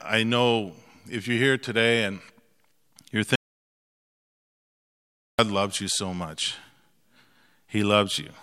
I know if you're here today and you're thinking God loves you so much. He loves you.